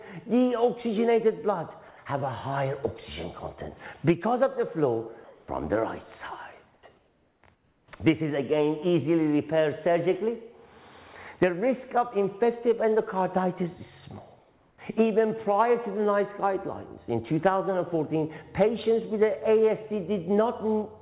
deoxygenated blood, have a higher oxygen content because of the flow from the right side. This is again easily repaired surgically. The risk of infective endocarditis is small. Even prior to the NICE guidelines in 2014, patients with an ASD did not